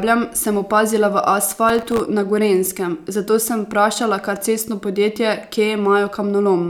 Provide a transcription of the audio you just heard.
sem opazila v asfaltu na Gorenjskem, zato sem vprašala kar cestno podjetje, kje imajo kamnolom.